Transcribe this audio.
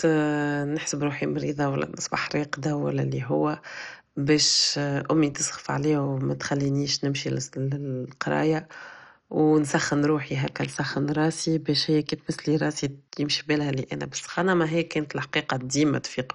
نحسب روحي مريضة ولا راقدة و لا اللي هو بش امي تسخف عليا و متخلينيش نمشي للقراية و نسخن روحي هكا نسخن راسي باش هي كي تمسلي راسي يمشي بالها اني انا بسخانة ماهي كانت الحقيقة ديما تفيق